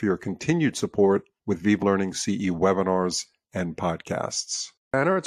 for your continued support with Viva Learning CE webinars and podcasts. Tanner, it's